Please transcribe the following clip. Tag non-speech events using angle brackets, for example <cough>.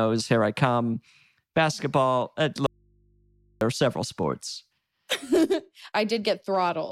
nose, here I come. Basketball, uh, look, There are several sports. <laughs> I did get throttled